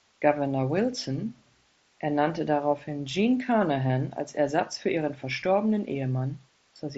Gouverneur Wilson ernannte daraufhin Jean Carnahan als Ersatz für ihren verstorbenen Ehemann zur